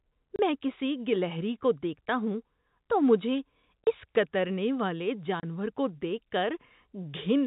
میں کسی گلہری کو دیکھتا ہوں تو مجھے اس کترنے والے جانور کو دیکھ کر گھن